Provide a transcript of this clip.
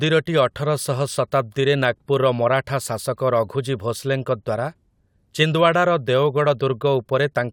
ମନ୍ଦିରଟି ଅଠର ଶହ ଶତାବ୍ଦୀରେ ନାଗପୁରର ମରାଠା ଶାସକ ରଘୁଜୀ ଭୋଂସଲେଙ୍କ ଦ୍ୱାରା ଚିନ୍ଦୱାଡ଼ାର ଦେଓଗଡ଼୍ ଦୁର୍ଗ ଉପରେ